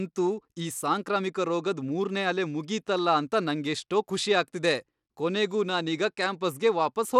ಅಂತೂ ಈ ಸಾಂಕ್ರಾಮಿಕ ರೋಗದ್ ಮೂರ್ನೇ ಅಲೆ ಮುಗೀತಲ ಅಂತ ನಂಗೆಷ್ಟೋ ಖುಷಿ ಆಗ್ತಿದೆ. ಕೊನೆಗೂ ನಾನೀಗ ಕ್ಯಾಂಪಸ್ಗೆ ವಾಪಸ್